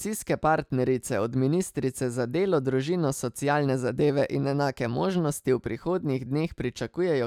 partnerice od ministrice za delo, družino, socialne zadeve in enake možnosti v prihodnjih dneh pričakujejo